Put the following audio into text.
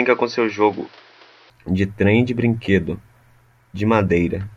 brinca com seu jogo de trem de brinquedo de madeira.